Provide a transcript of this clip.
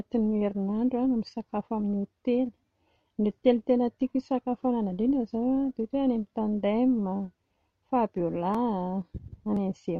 anatin'ny herinandro no misakafo amin'ny hotely, ny hotely tena tiako hisakafoanako indrindra izao dia ohatra hoe any amin'ny Tandem a, Fabiolà, any amin'ny